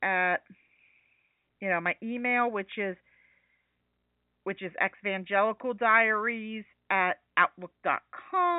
at you know my email, which is which is exvangelicaldiaries at outlook.com.